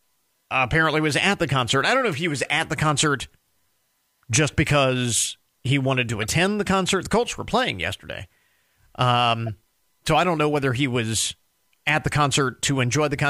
apparently was at the concert. I don't know if he was at the concert just because he wanted to attend the concert. The Colts were playing yesterday. Um, so I don't know whether he was at the concert to enjoy the